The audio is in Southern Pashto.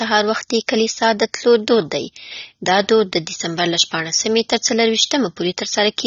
سهار وختي کلیسا ته د تلو دود دی. دا دود د ډېسمبر له شپاړسمې تر څلېرويشتمې پورې ترسره